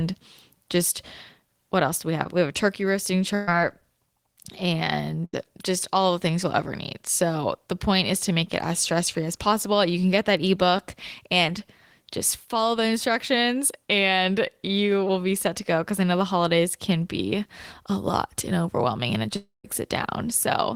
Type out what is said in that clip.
just what else do we have? We have a turkey roasting chart and just all the things you'll ever need. So the point is to make it as stress free as possible. You can get that ebook and just follow the instructions and you will be set to go because I know the holidays can be a lot and overwhelming and it breaks it down. So,